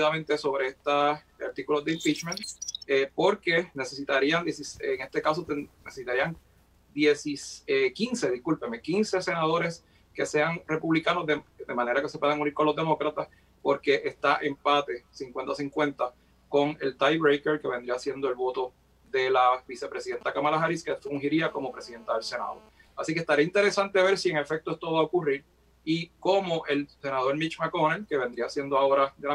rápidamente sobre estos artículos de impeachment eh, porque necesitarían, en este caso necesitarían 10, 15, 15 senadores que sean republicanos de, de manera que se puedan unir con los demócratas porque está empate 50-50 con el tiebreaker que vendría siendo el voto de la vicepresidenta Kamala Harris, que fungiría como presidenta del Senado. Así que estaría interesante ver si en efecto esto va a ocurrir y cómo el senador Mitch McConnell, que vendría siendo ahora de la